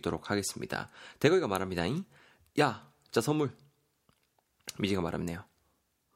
있도록 하겠습니다. 대건이가 말합니다. 야, 자 선물. 미지가 말합니다